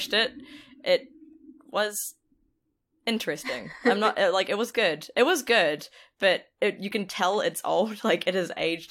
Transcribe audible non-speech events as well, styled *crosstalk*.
it. It was interesting. I'm not uh, like it was good. It was good, but it, you can tell it's old. *laughs* Like it has aged